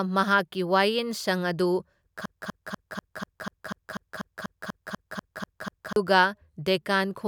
ꯃꯍꯥꯛꯀꯤ ꯋꯥꯌꯦꯟ ꯁꯪ ꯑꯗꯨ ꯑꯗꯨꯒ ꯗꯦꯛꯀꯥꯟ